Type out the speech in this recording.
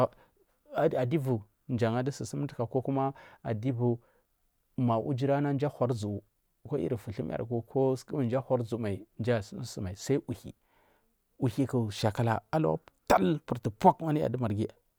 adwu mdu aga aburi sur sumri umtuka ma ujun na mdu ahua uzu ko ma futhum ana mji asum mai sai uhuwi sɦakali alawa tae puck wuduya ndu manghi